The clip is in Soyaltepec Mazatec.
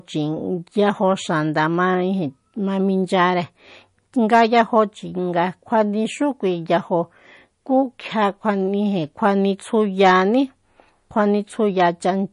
yajo xanda ma ijin ma minchyare nga yajo chinga kjua nixú kui yajo kú kjia kuanitsuyaní kjuanitsuya chan